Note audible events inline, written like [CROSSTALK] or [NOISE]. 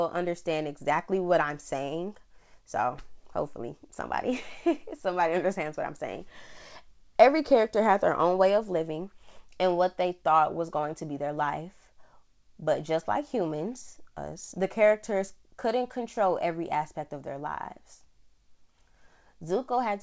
understand exactly what I'm saying. So, hopefully, somebody [LAUGHS] somebody understands what I'm saying. Every character had their own way of living and what they thought was going to be their life. But just like humans, us, the characters couldn't control every aspect of their lives. Zuko had